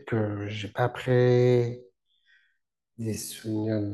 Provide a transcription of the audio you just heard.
que j'ai pas après des souvenirs de